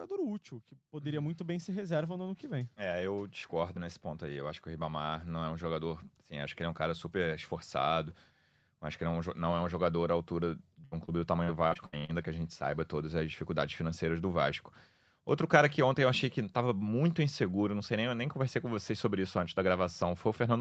jogador útil, que poderia uhum. muito bem ser reserva no ano que vem. É, eu discordo nesse ponto aí. Eu acho que o Ribamar não é um jogador. Assim, acho que ele é um cara super esforçado. Acho que não, é não é um jogador à altura de um clube do tamanho do Vasco ainda, que a gente saiba todas as dificuldades financeiras do Vasco. Outro cara que ontem eu achei que estava muito inseguro, não sei nem, eu nem conversei com vocês sobre isso antes da gravação, foi o Fernando